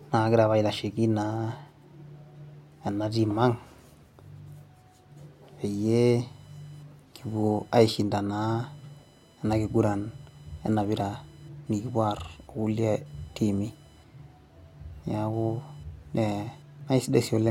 naa kagira apa aitasheki naa ena team ang peyie kipuo aishinda naa ena kiguran ena pira naa nikipuo aar okulie tiimi. neeku eisidai sii oleng